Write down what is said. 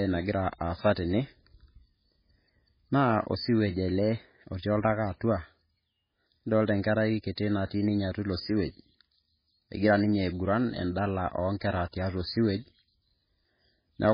nagira aasa tene naa osewage ele otii oltaka atua, nidoolta enkare kiti natii ninye atua ilo sewage egira ninye aiguran endala o nkera tiatua osewage. Neeku